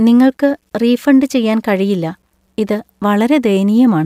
നിങ്ങള്‍ക്ക് റീഫണ്ടു ചെയ്യാന്‍ കഴിയില്ല, ഇത് വളരെ ദയനീയമാണ്.